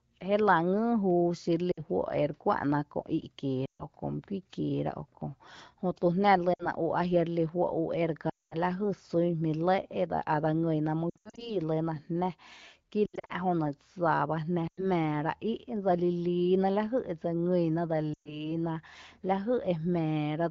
Jélⱥ ngyy júu xí re lí juó’ ere guá’ ná kö í’ kieera, köö mý guíi kieera kö, jötu jná lýna jö ajia’ relí ju´’o ere lajy sún jmí kie’ lɇ edse a dse ngýna mý guíi lýna jná kí la’ jöne dsa bá jná jmⱥⱥ ra í’ dselilíi ná lajý edse ngý ná jmⱥⱥ ra í’ dse li líiná lajý e jmⱥⱥ ra,